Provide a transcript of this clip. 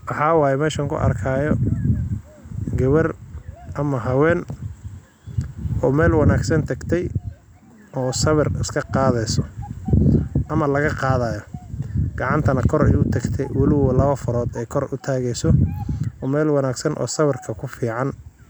wayo mesha kuarka gabar ama haween o meel wanagsan tagtay o sawar iskaqadeyso ama lagaqadayo gacantana kor ay utagatay laba farood ay kor uatageyso meel wangsan o sawar